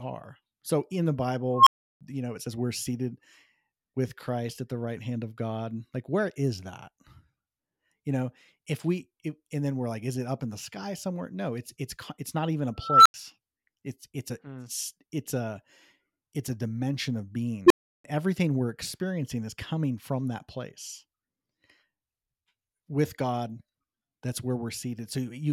are. So in the Bible, you know, it says we're seated with Christ at the right hand of God. Like, where is that? You know, if we, if, and then we're like, is it up in the sky somewhere? No, it's, it's, it's not even a place. It's, it's a, mm. it's, it's a, it's a dimension of being everything we're experiencing is coming from that place with God. That's where we're seated. So you